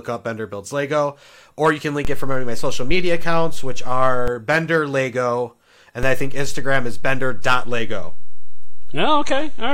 up Bender Builds Lego, or you can link it from any of my social media accounts, which are Bender Lego, and I think Instagram is Bender Lego. Oh, okay, all